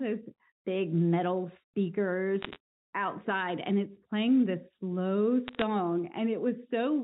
those big metal speakers outside and it's playing this slow song. And it was so